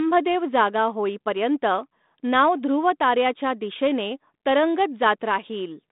ब्रह्मदेव जागा होईपर्यंत नाव ध्रुवताऱ्याच्या दिशेने तरंगत जात राहील.